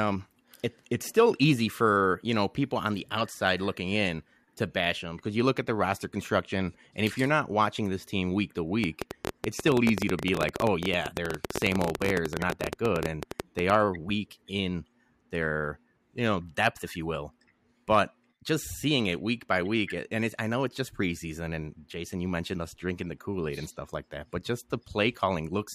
um, it, it's still easy for you know people on the outside looking in to bash them because you look at the roster construction, and if you're not watching this team week to week, it's still easy to be like, oh yeah, they're same old Bears. They're not that good, and they are weak in their you know depth, if you will. But just seeing it week by week, and it's, I know it's just preseason, and Jason, you mentioned us drinking the Kool Aid and stuff like that, but just the play calling looks